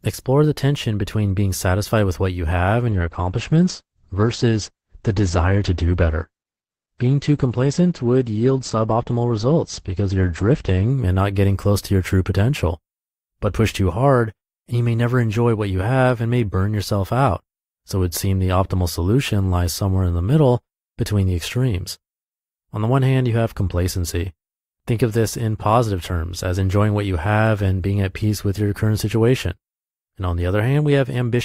Explore the tension between being satisfied with what you have and your accomplishments versus the desire to do better. Being too complacent would yield suboptimal results because you're drifting and not getting close to your true potential. But push too hard, and you may never enjoy what you have and may burn yourself out. So it would seem the optimal solution lies somewhere in the middle between the extremes. On the one hand, you have complacency. Think of this in positive terms, as enjoying what you have and being at peace with your current situation. And on the other hand, we have ambition